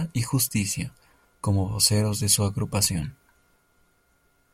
y "Justicia", como voceros de su agrupación.